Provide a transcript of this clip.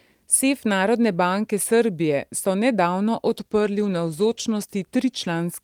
Sef Narodne banke Srbije so nedavno odprli v navzočnosti tričlanske